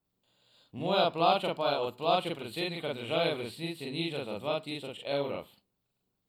Moja plača pa je od plače predsednika države v resnici nižja za dva tisoč evrov.